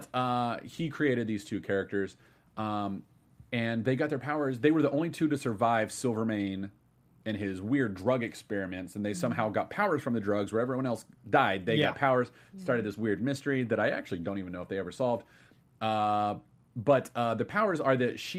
uh, he created these two characters, um, and they got their powers. They were the only two to survive Silvermane and his weird drug experiments, and they mm-hmm. somehow got powers from the drugs. Where everyone else died, they yeah. got powers. Mm-hmm. Started this weird mystery that I actually don't even know if they ever solved. but the powers are that